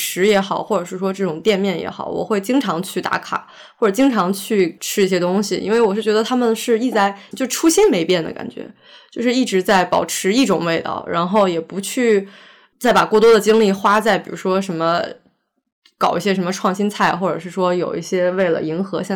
食也好，或者是说这种店面也好，我会经常去打卡，或者经常去吃一些东西，因为我是觉得他们是直在就初心没变的感觉，就是一直在保持一种味道，然后也不去再把过多的精力花在比如说什么搞一些什么创新菜，或者是说有一些为了迎合现